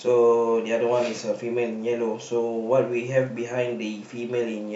so the other one is a female in yellow so what we have behind the female in